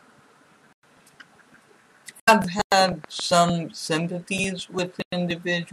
have had some sympathies with individualist